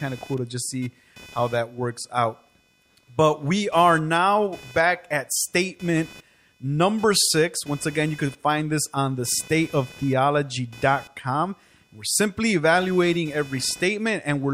kind of cool to just see how that works out. But we are now back at statement number six. Once again, you can find this on the stateoftheology.com. We're simply evaluating every statement and we're